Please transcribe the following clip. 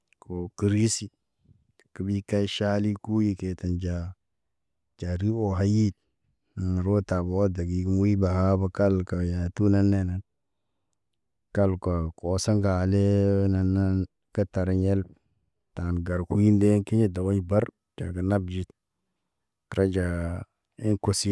o kirisi. Kubiy kay ʃale kuy ke ten ja. Ja ri wayid, rota wa dagig gə muy ɓa kalka ya tu nene nen. Kalko wasa ŋgale nanen ke tare yel, tan gargo. Wuy ndḛ ke daway bar ja ge najid, dray ja, ḛ kosi